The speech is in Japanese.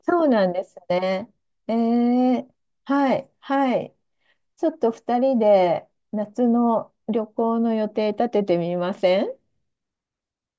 そうなんですね。えー、はい、はい。ちょっと2人で夏の旅行の予定立ててみません